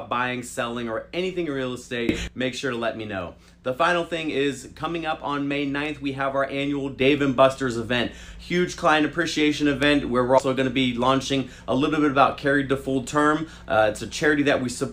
buying, selling, or anything in real estate, make sure to let me know. The final thing is coming up on May 9th, we have our annual Dave & Buster's event huge client appreciation event where we're also going to be launching a little bit about Carried to Full Term. Uh, it's a charity that we